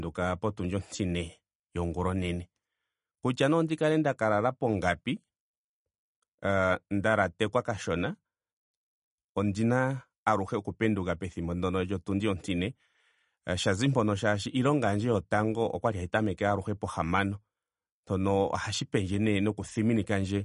penduka potundi ontine yongula onene. Kutya nee ndi kale ndaka lala pongapi. aah nda latekwa kashona. ondina aluhe oku penduka pethimbo ndyoa lyotundi ontine. shazai mpono shaashi iilonga yandje yotango okwali hayi tameke aluhe pohamano. Mpono ohashi pendje nee noku thiminikandje